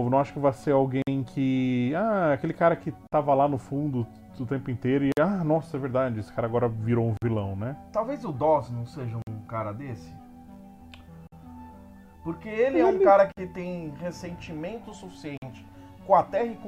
Não acho que vai ser alguém que. Ah, aquele cara que tava lá no fundo o tempo inteiro e. Ah, nossa, é verdade, esse cara agora virou um vilão, né? Talvez o Doss não seja um cara desse. Porque ele... é um cara que tem ressentimento suficiente com a Terra e com